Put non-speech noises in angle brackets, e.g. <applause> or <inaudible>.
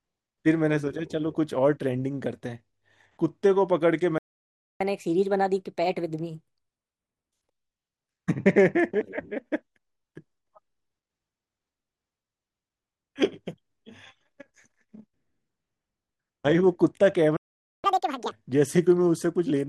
फिर मैंने सोचा चलो कुछ और ट्रेंडिंग करते हैं कुत्ते को पकड़ के मैंने एक सीरीज बना दी कि पैट विद मी <laughs> भाई वो कुत्ता कैमरा देख के भाग गया जैसे कि मैं उससे कुछ लेने